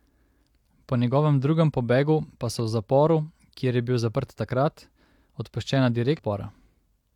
Po njegovem drugem pobegu pa so v zaporu, kjer je bil zaprt takrat, odpuščena direktor zapora.